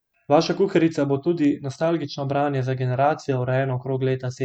Vaša kuharica bo tudi nostalgično branje za generacijo, rojeno okrog leta